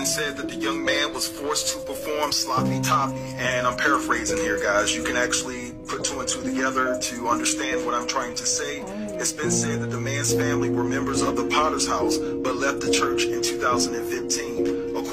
said that the young man was forced to perform sloppy toppy, and I'm paraphrasing here, guys. You can actually put two and two together to understand what I'm trying to say. It's been said that the man's family were members of the Potter's House, but left the church in 2015.